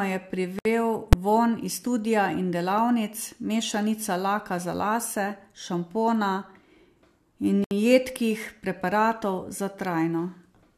je privel vonj iz studia in delavnic, mešanica laka za lase, šampona in jedkih preparatov za trajno.